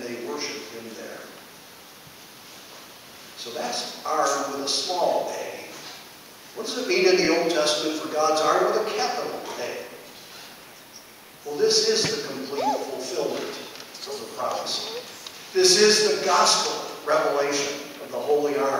they worshiped him there. So that's armed with a small a. What does it mean in the Old Testament for God's arm with a capital this is the complete fulfillment of the prophecy. This is the gospel revelation of the Holy Arm